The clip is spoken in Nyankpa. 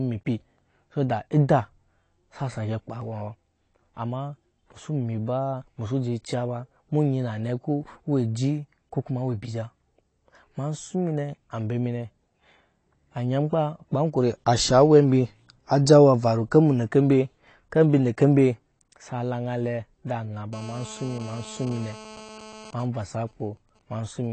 mipi so that eda sa sake kuma amma musu mipi ba musu je ciya ba mu nji na ne ko owe eji ko owe ebija anyan kpa a shaŋ awɛ mbi a je awa evaru ker mbi neke mbe alaŋa eda aŋa ema suŋ ma suŋ mi ne ema suŋ